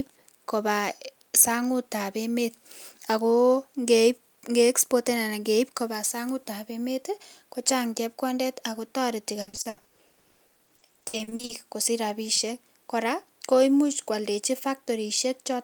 Koba sangut tab emet ako nge exporten Alan ngeib Koba sangut tab emet ko Chang chepkondet kabisa en temik kosich rabishek komuch kwaldechi factory chobo